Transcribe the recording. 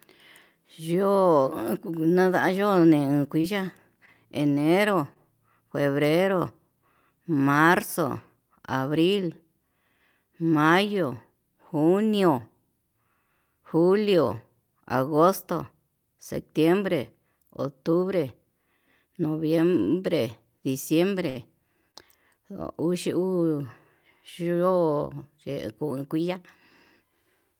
Yo'ó nada yo'ó nikuiya, enero, febrero, marzo, abril, mayo, junio, julio, agosto, septiembre, octubre, oviembre, diciembre, uxi uu yo'ó ye kon kuiya'á.